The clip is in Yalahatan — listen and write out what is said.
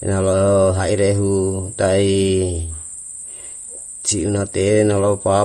nalo'o haire hu tai ci'notiye na lau papa